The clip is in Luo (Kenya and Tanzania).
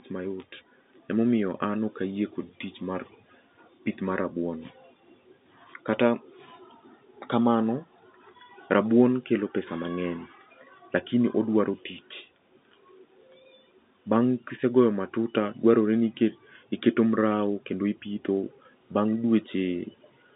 mayot, emomiyo an ok ayie kod tich mar pith mar rabuon. Kata kamano, rabuon kelo pesa mang'eny, lakini odwaro tich. Bang' kisegoyo matuta, dwarore ni iketo mraw kendo ipitho. Bang' dweche